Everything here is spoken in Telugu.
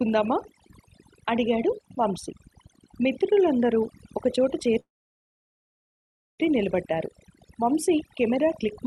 తీసుకుందామా అడిగాడు వంశీ మిత్రులందరూ ఒకచోట చేరి నిలబడ్డారు వంశీ కెమెరా క్లిక్